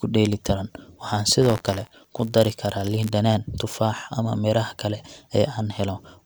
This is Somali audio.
dheellitiran. Waxaan sidoo kale ku dari karaa liin dhanaan, tufaax, ama miraha kale ee aan helo.